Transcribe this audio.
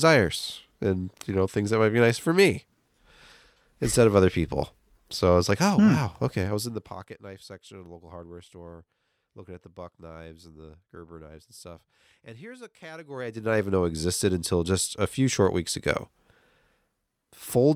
desires and, you know, things that might be nice for me instead of other people. So I was like, oh, hmm. wow. Okay. I was in the pocket knife section of a local hardware store looking at the Buck knives and the Gerber knives and stuff. And here's a category I did not even know existed until just a few short weeks ago folding